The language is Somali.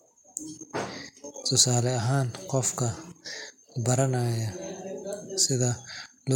Tusaale ahaan, qofka baranaya sida loo